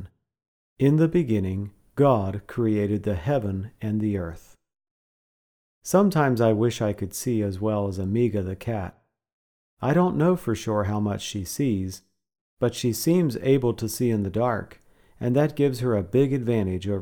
In the beginning God created the heaven and the earth. Sometimes I wish I could see as well as Amiga the cat. I don't know for sure how much she sees, but she seems able to see in the dark, and that gives her a big advantage over